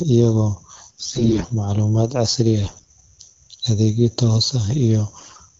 iyagoo siiya macluumaad casri ah, adeegyo toos ah, iyo